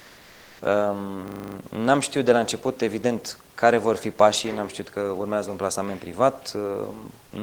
Ehm, n-am știut de la început, evident, care vor fi pașii, n-am știut că urmează un plasament privat, ehm, nu